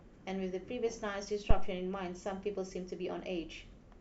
and with the previous night's disruption in mind some people seemed to be on edge